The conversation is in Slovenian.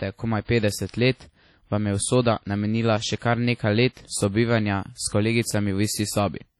komaj petdeset let, vam je usoda namenila še kar nekaj let sobivanja s kolegicami v isti sobi.